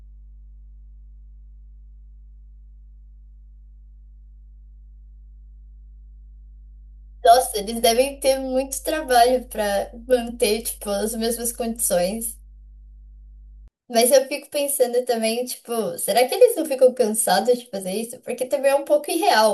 Nossa, eles devem ter muito trabalho pra manter, tipo, as mesmas condições. Mas eu fico pensando também, tipo, será que eles não ficam cansados de fazer isso? Porque também é um pouco irreal.